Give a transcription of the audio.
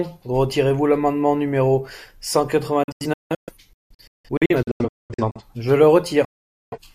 retirez-vous l’amendement numéro cent quatre-vingt-dix-neuf ? Oui, madame la présidente, je le retire.